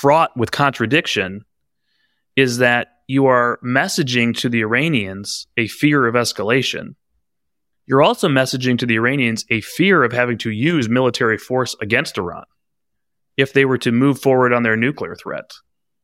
fraught with contradiction is that you are messaging to the Iranians a fear of escalation you're also messaging to the Iranians a fear of having to use military force against Iran if they were to move forward on their nuclear threat